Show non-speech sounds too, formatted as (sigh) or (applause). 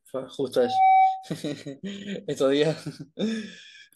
fa- justo eso. (laughs) Estos días. (laughs)